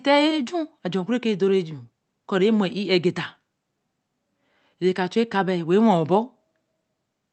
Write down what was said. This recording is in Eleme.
te ye aju ajer ku re dun eju, koo re mo ēar egeta re ka chu bēyī won we bo